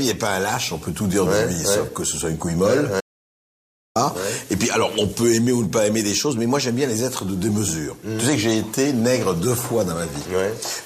n'est pas un lâche, on peut tout dire de lui, sauf que ce soit une couille molle. pas. Et puis, alors, on peut aimer ou ne pas aimer des choses, mais moi, j'aime bien les êtres de démesure. Mm. Tu sais que j'ai été nègre deux fois dans ma vie.